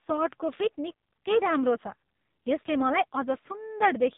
सर्टको फिट निकै राम्रो छ। यसले मलाई अझ सुन्दर